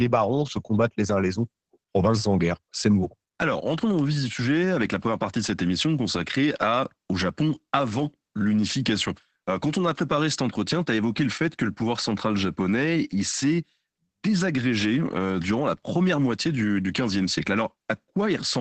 barons se combattent les uns les autres. Provinces en guerre, c'est alors, entrons dans le vif du sujet avec la première partie de cette émission consacrée au Japon avant l'unification. Euh, quand on a préparé cet entretien, tu as évoqué le fait que le pouvoir central japonais, s'est désagrégé euh, durant la première moitié du, XVe siècle. Alors, à quoi il